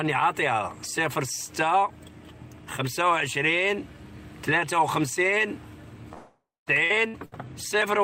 راني عاطيها صفر ستة خمسة وعشرين ثلاثة وخمسين وتسعين صفر